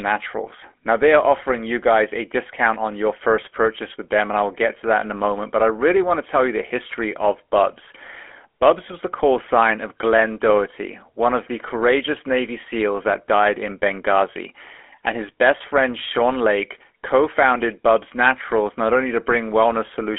Naturals. Now, they are offering you guys a discount on your first purchase with them, and I will get to that in a moment, but I really want to tell you the history of Bubs. Bubs was a call sign of Glenn Doherty, one of the courageous Navy SEALs that died in Benghazi, and his best friend Sean Lake co founded Bubs Naturals not only to bring wellness solutions